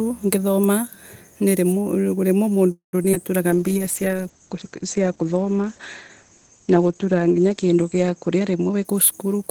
ngithoma, rimwe mundu niaturaga mbia cia kuthoma na gutuura nginya kindu gia kuria rimwe rina wi kuu cukuru